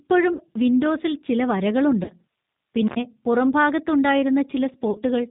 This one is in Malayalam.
ഇപ്പഴും വിൻഡോസിൽ ചില വരകളുണ്ട് ,പിന്നെ പുറംഭാഗത്ത് ഉണ്ടായിരുന്ന ചില സ്പോട്ടുകൾ